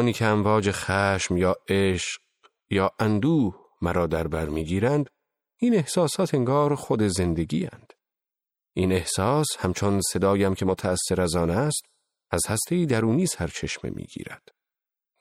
که امواج خشم یا عشق یا اندوه مرا در بر گیرند، این احساسات انگار خود زندگی هند. این احساس همچون صدایم که متأثر از آن است از هسته درونی سرچشمه گیرد.